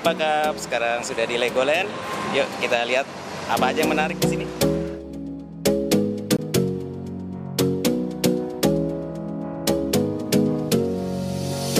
Apakap, sekarang sudah di Legoland. Yuk kita lihat apa aja yang menarik di sini.